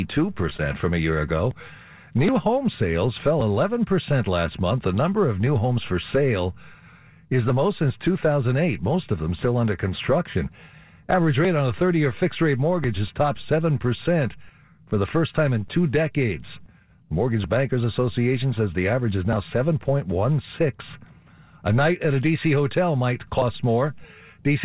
52% from a year ago. New home sales fell 11% last month. The number of new homes for sale is the most since 2008, most of them still under construction. Average rate on a 30 year fixed rate mortgage has topped 7% for the first time in two decades. Mortgage Bankers Association says the average is now 7.16. A night at a DC hotel might cost more. DC's